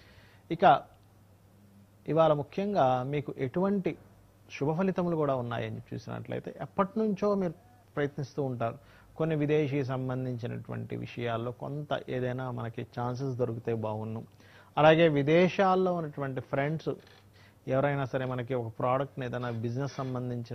ఇక ఇవాళ ముఖ్యంగా మీకు ఎటువంటి శుభ ఫలితములు కూడా ఉన్నాయని చూసినట్లయితే ఎప్పటి నుంచో మీరు ప్రయత్నిస్తూ ఉంటారు కొన్ని విదేశీ సంబంధించినటువంటి విషయాల్లో కొంత ఏదైనా మనకి ఛాన్సెస్ దొరికితే బాగున్ను అలాగే విదేశాల్లో ఉన్నటువంటి ఫ్రెండ్స్ ఎవరైనా సరే మనకి ఒక ప్రోడక్ట్ని ఏదైనా బిజినెస్ సంబంధించినటువంటి